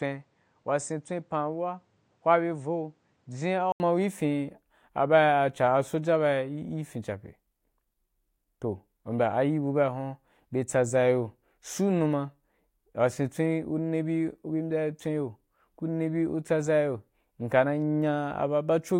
tswen, wasen tswen pan buwa hwa bye vi giyo, jiyan aguma ku yi fin a bai a cha soja bai ifin gape. Toh, u mbya a iri bu bainhuwan bye tsaza iya yo su numa, wase tswen ku rebi ku bi mbyai a tswen yo, ku nbi ku tsaza’i yo nka na yi nya aba bacho